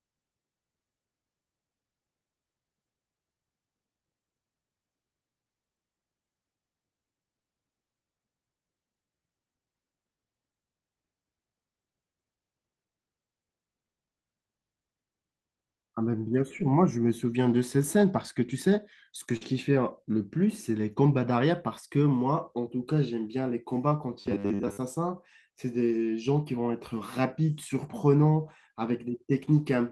Ah ben, bien sûr, moi je me souviens de ces scènes parce que tu sais, ce que je kiffais le plus, c'est les combats d'arrière parce que moi, en tout cas, j'aime bien les combats quand il y a des assassins. C'est des gens qui vont être rapides, surprenants, avec des techniques un